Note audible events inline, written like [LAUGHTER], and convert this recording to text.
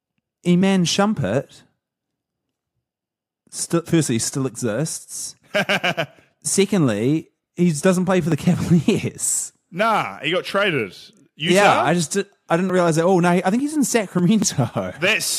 Iman Shumpert firstly still exists. [LAUGHS] Secondly, he doesn't play for the Cavaliers. Nah, he got traded. Utah? Yeah, I just did, I didn't realize that. Oh no, I think he's in Sacramento. [LAUGHS] That's